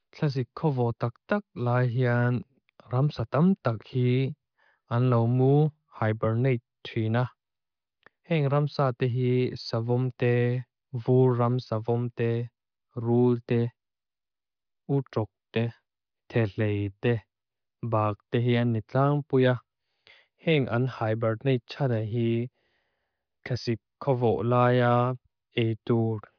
Tlasikovotaktak laia ramsatamtak hi an lo mu hibernate tuina. Heng ramsate hi savumte, vuur ramsavumte, ruulte, utrokte, teleite, bakte hi an itlaampuia. Heng an hibernate tsada hi kasikovot laia e dur